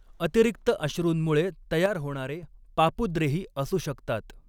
अतिरिक्त अश्रूंमुळे तयार होणारे पापुद्रेही असू शकतात.